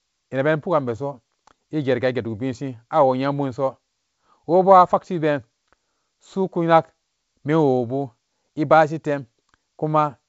ne rabeni pugannan beso, ɛ geriga ɛ ge duk binsin awo yenbun so wobo a fak su'uben su'ukuyak menwobu ɛ bashi tem kuma